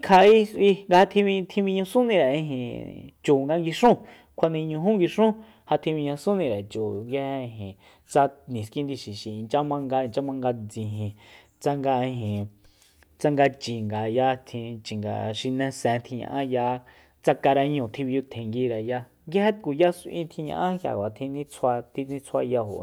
kja'e s'ui nga ja tji- tjimijñasunre ijin chu nga nguixúun kjuane ñujú nguixun ja tjimijñasúnire chu k'ia ijin tsa niskindi xixi inchya manga inchya manga ndsijin tsanga ijin tsanga chingaya chinga xinesen tjiña'aya tsa karañúu tjibiyutjenguireya nguije tkuya s'ui tjiña'a nga tjinitsjua tjinitsjuayajo